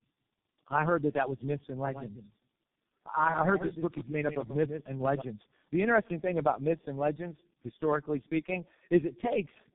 I heard that that was myths and legends. I heard this book is made up of myths and legends. The interesting thing about myths and legends, historically speaking, is it takes